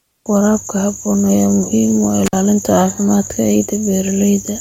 Waraabka habboon ayaa muhiim u ah ilaalinta caafimaadka ciidda beeralayda.